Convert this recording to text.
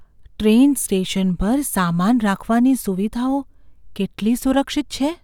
Train station પર સામાન રાખવાની સુવિધાઓ કેટલી સુરક્ષિત છે?